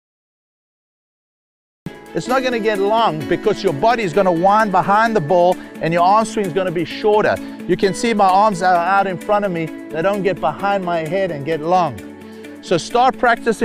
it's not gonna get long because your body is gonna wind behind the ball and your arm swing is gonna be shorter. You can see my arms are out in front of me. They don't get behind my head and get long. So start practicing